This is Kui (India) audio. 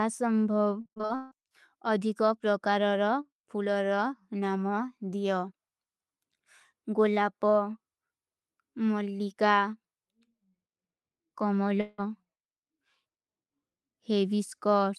ସଂଭଵ ଅଧିକୋ ପ୍ରକାରର ଫୁଲର ନମ ଦିଯୋ। ଗୁଲାପୋ, ମୁଲ୍ଲିକା, କୌମଲୋ, ହେଵୀ ସ୍କୌର୍ସ,